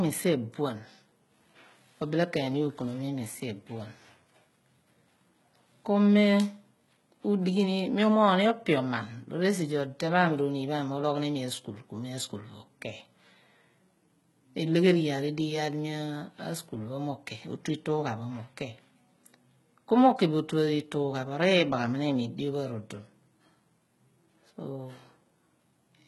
sien bun obile ken m uukonom iimi sien buan ku mi humogh niopioman loor esi oh odepho aami ro onion pho aami uhgh ni umi askul ku mi u/mera uki eleghen iyaar era eeghi di askul pho mi u/ki oku atughei pho mi uki ku mi uki bo oku iiteyh a pho riibayham ni llmi iboom ku eghi etamy dipo pho arahon